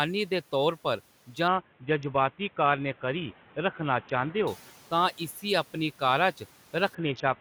दे तौर पर जां जजबाती कारणें करी रक्खना चांह्‌‌‌दे ओ, तां इस्सी अपनी कारा च रक्खने शा